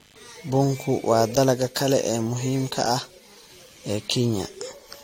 Bunku waa dalagga kale ee muhiimka ah ee Kenya.